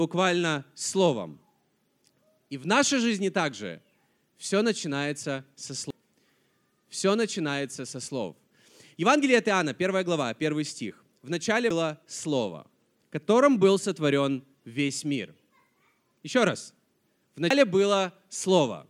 буквально словом. И в нашей жизни также все начинается со слов. Все начинается со слов. Евангелие от Иоанна, первая глава, первый стих. «В начале было Слово, которым был сотворен весь мир. Еще раз. В начале было Слово.